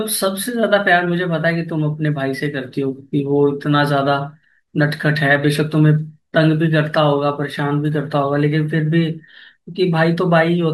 सबसे ज्यादा प्यार मुझे पता है कि तुम अपने भाई से करती हो कि वो इतना ज्यादा नटखट है बेशक तुम्हें तंग भी करता होगा परेशान भी करता होगा लेकिन फिर भी कि भाई तो भाई ही होता